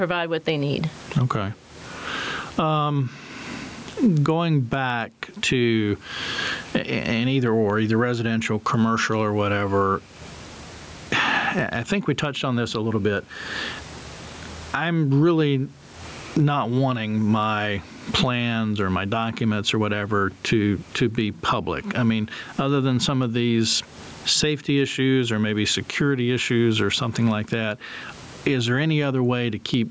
provide what they need. Okay. Um, going back to and either or, either residential, commercial, or whatever. I think we touched on this a little bit. I'm really not wanting my plans or my documents or whatever to to be public. I mean, other than some of these safety issues or maybe security issues or something like that. Is there any other way to keep